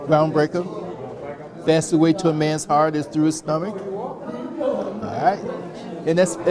groundbreaker. Fastest way to a man's heart is through his stomach. All right. And that's